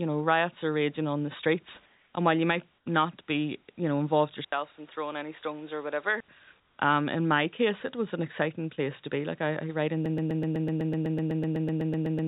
know riots are raging on the streets, and while you might not be you know involved yourself in throwing any stones or whatever. Um, in my case, it was an exciting place to be. Like I, I write in the